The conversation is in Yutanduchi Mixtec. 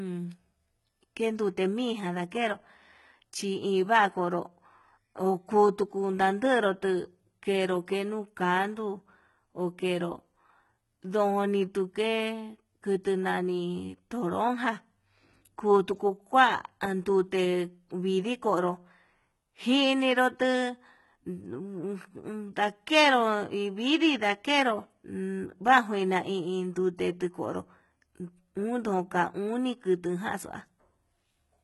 umm, knedute mijan ndakero chi ivatunru okuru kutu ndakero tuu kenru kenuka kanduu okeru ndojoni tuke, kutuu nani tonronja kuru kuu kua andute vidikonro njinirutu un un ndakero idivi ndakero vajuina i iin ndute ndetikoro uun nduka uni nikutu njuanxa.